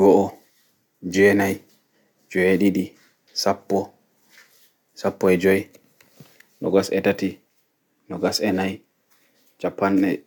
go'o jenai je ɗiɗi sappo sappo e joi nogas e tati nogas e nai